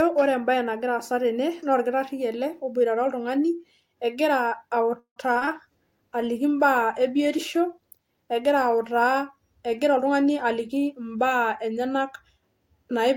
ore embae nagira aasa tene naa orkitari oboitare oltungani egira autaa aliki mbaa ebiotisho , egira oltungani aliki mbaa enyenak